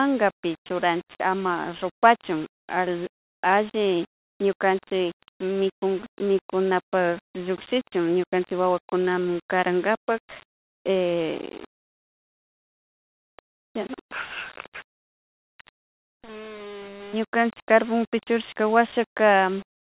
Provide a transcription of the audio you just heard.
pankapi churanchik ama rupachun alli ñukanchik mikun mikunapak llukshichun ñukanchik wawakunamun karankapak ñukanchik carbonpi churashka washaka